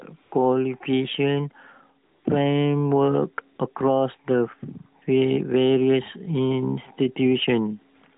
qualification frameworks across the way various institutions